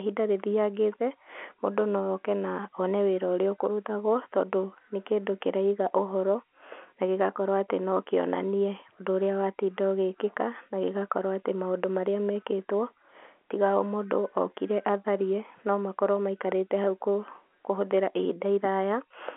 ihinda rĩthiangĩte, mũndũ no oke na one wĩra ũrĩa ũkũrutagwo tondũ nĩ kĩndũ ĩraiga ũhoro, na gĩgakorwo no kĩonanie ũndũ ũrĩa watinda ũgĩkĩa, na gĩgakorwo atĩ maũndũ marĩa mekĩtwo, tiga o mũndũ okire atharie, no makorwo maikarĩte hau kũhũthĩra hĩndĩ ndaya,